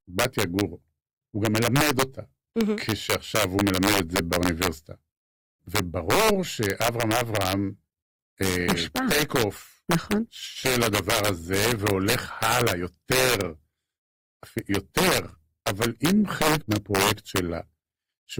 בת יגור, הוא גם מלמד אותה, כשעכשיו הוא מלמד את זה באוניברסיטה. וברור שאברהם אברהם, אה, הושפע. טייק אוף, נכון, של הדבר הזה, והולך הלאה יותר יותר, אבל אם חלק מהפרויקט שלה, שהוא